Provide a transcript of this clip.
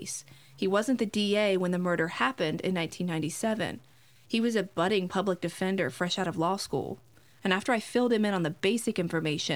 He wasn't the DA when the murder happened in 1997. He was a budding public defender fresh out of law school. And after I filled him in on the basic information,